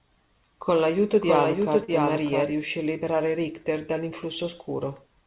Con l'aiuto di Alucard, Maria riuscì a liberare Richter dall'influsso oscuro.